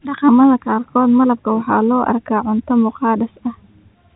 Dhaqamada qaarkood, malabka waxaa loo arkaa cunto muqadas ah.